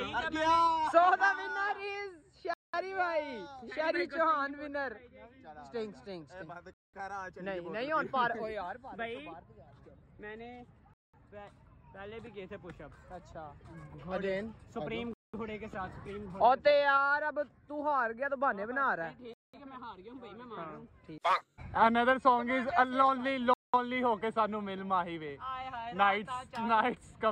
भाई शरी Chauhan winner sting sting नहीं नहीं ऑन पार यार तो भाई मैंने पहले भी किए थे पुशअप अच्छा अगेन सुप्रीम घोड़े के साथ सुप्रीम घोड़े ओ ते यार अब तू हार गया तो बहाने बना रहा है ठीक है मैं हार गया हूं भाई मैं मान रहा हूं ठीक another song is lonely lonely होके सानू मिल माही वे नाइट्स नाइट्स